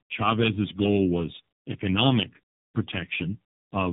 Chavez's goal was economic protection of